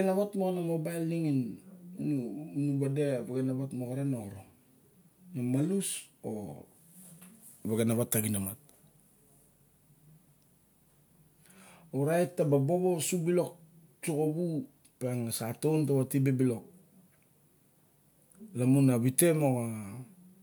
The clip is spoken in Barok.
wat moxa kun mible nixin nii- nii vade a vexenawat moxaren na malus o venexawat taxin omat. Orait ta ba bobo usu bilok u so xawa opiang e sa- ataun ta va tibe bilok camun a vite ra wa